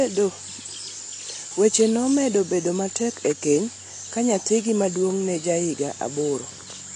weche nomedo bedo matek e keny ka nyathigi maduong' nejahigni aboro.